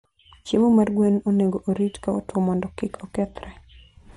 Chiemo mar gwen onego orit ka otwo mondo kik okethre.